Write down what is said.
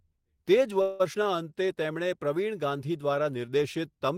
તે જ વર્ષના અંતે તેમણે પ્રવીણ ગાંધી દ્વારા નિર્દેશિત